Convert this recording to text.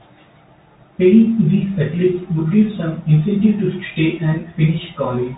Paying these athletes would give some incentive to stay and finish college.